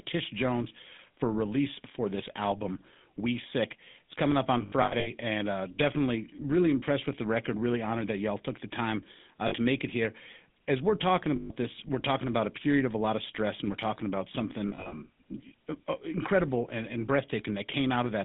Tish Jones for release for this album, We Sick. It's coming up on Friday, and uh, definitely really impressed with the record. Really honored that y'all took the time uh, to make it here. As we're talking about this, we're talking about a period of a lot of stress, and we're talking about something um, uh, incredible and, and breathtaking that came out of that